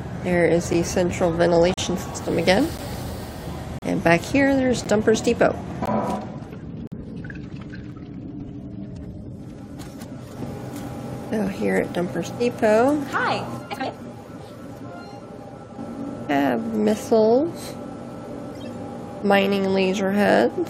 There is the central ventilation system again. And back here, there's Dumper's Depot. So here at Dumper's Depot. Hi. Have missiles, mining laser heads.